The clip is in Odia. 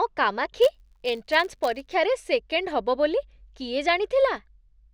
କାମାକ୍ଷୀ ଏଣ୍ଟ୍ରାନ୍ସ ପରୀକ୍ଷାରେ ସେକେଣ୍ଡ ହବ ବୋଲି କିଏ ଜାଣିଥିଲା?